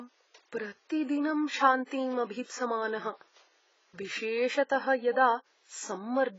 प्रतिदिनं शान्तिम् अभीप्समानः, विशेषतः यदा सम्मर्दे